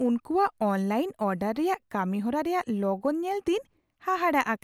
ᱩᱱᱠᱩᱣᱟᱜ online order ᱨᱮᱭᱟᱜ ᱠᱟᱹᱢᱤᱦᱚᱨᱟ ᱨᱮᱭᱟᱜ ᱞᱚᱜᱚᱱ ᱧᱮᱞᱛᱮᱧ ᱦᱟᱦᱟᱲᱟᱜ